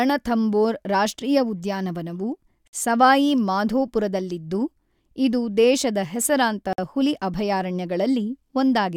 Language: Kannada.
ರಣಥಂಬೋರ್ ರಾಷ್ಟ್ರೀಯ ಉದ್ಯಾನವನವು ಸವಾಯಿ ಮಾಧೋಪುರದಲ್ಲಿದ್ದು, ಇದು ದೇಶದ ಹೆಸರಾಂತ ಹುಲಿ ಅಭಯಾರಣ್ಯಗಳಲ್ಲಿ ಒಂದಾಗಿದೆ.